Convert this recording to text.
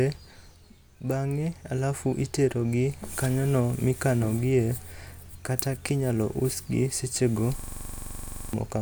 bang'e alafu iterogi kanyono mikanogie kata kinyalo usgi sechego